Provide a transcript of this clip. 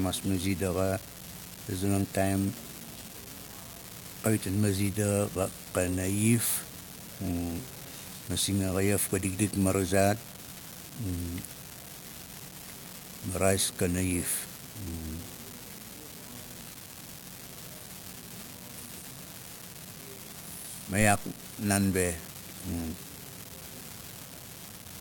maas mazi daxa xa- kana iyaf masing a xaiaf ka dikdik marazaat a raais kana iyaf ma iyaak naan be